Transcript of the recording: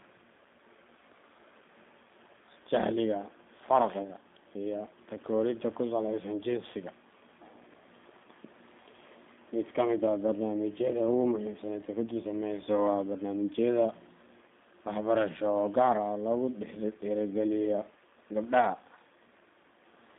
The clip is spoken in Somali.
jahliga, faqriga, iyo takooridda ku saleysan jinsiga. Mid ka mid ah barnaamijyada ugu muhiimsan ee dowladdu samayso waa barnaamijyada waxbarasho ee gaar ah oo lagu dhiirrigeliyo gabdhaha.